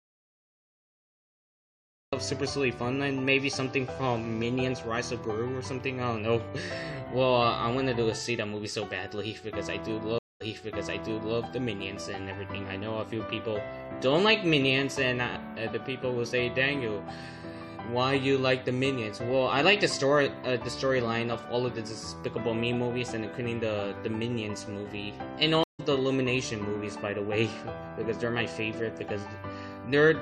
of Super Silly Funland maybe something from Minions Rise of Gru or something. I don't know. well, uh, I wanted to see that movie so badly because I do love the Minions and everything. I know a few people don't like Minions, and uh, the people will say, Daniel, why you like the Minions? Well, I like the story, uh, the storyline of all of the Despicable Me movies, and including the the Minions movie and all of the Illumination movies, by the way, because they're my favorite because they're